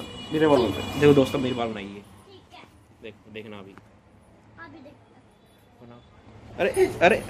मेरे बाल बना देखो दोस्तों मेरे बाल बनाइए ठीक है देखो देखना अभी अभी देखना बनाओ अरे अरे